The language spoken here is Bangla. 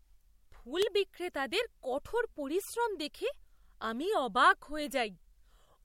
ফুল বিক্রেতাদের কঠোর পরিশ্রম দেখে আমি অবাক হয়ে যাই,